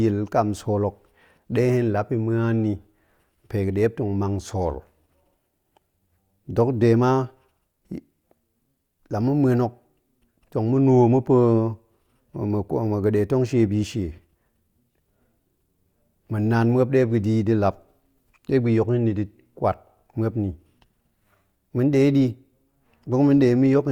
yil ƙam sool hok ɗe hen lap i ma̱an ni pe ga̱ ɗe muop tong mang sool, dok de ma la ma̱ ma̱en hok, tong ma̱ nwo ma̱ pa̱ ma̱ ga̱ ɗe tong shie bi shie, ma̱ nan muop ɗe muop ga̱ da̱ i da̱ lap, ɗe muop ga̱ yok yin ni da̱ kwat muop ni. ma̱n ɗe ɗi buk ma̱n ɗe ma̱ yok i,